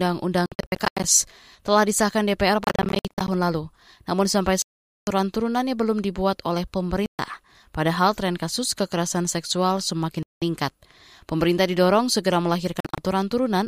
Undang-Undang TPKS telah disahkan DPR pada Mei tahun lalu. Namun sampai saat aturan turunannya belum dibuat oleh pemerintah. Padahal tren kasus kekerasan seksual semakin meningkat. Pemerintah didorong segera melahirkan aturan turunan